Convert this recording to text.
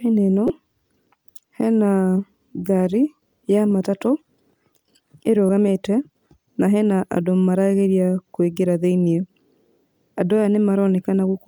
ĩno hena ngari ya matatũ ĩrũgamĩte, na hena andũ marageria kwĩngĩra thĩiniĩ. Andũ aya nĩ maronekana gũkorwo